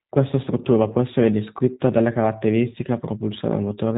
Questa struttura può essere descritta dalla caratteristica "propulsore a motore